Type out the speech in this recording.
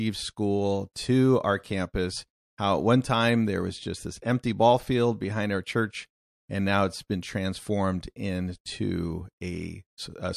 School to our campus. How at one time there was just this empty ball field behind our church, and now it's been transformed into a, a